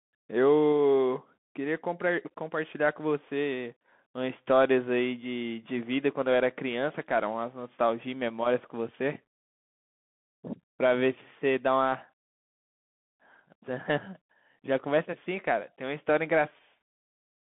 Eu queria compra- compartilhar com você umas histórias aí de, de vida quando eu era criança, cara, umas nostalgia e memórias com você, pra ver se você dá uma. Já começa assim, cara. Tem uma história engraçada.